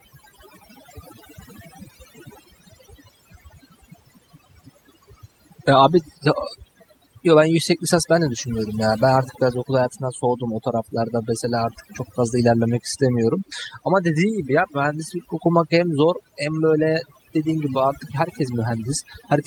E abi Yo ben yüksek lisans ben de düşünmüyorum ya. Ben artık biraz okul hayatından soğudum o taraflarda. Mesela artık çok fazla ilerlemek istemiyorum. Ama dediğin gibi ya mühendislik okumak hem zor hem böyle dediğin gibi artık herkes mühendis. Herkes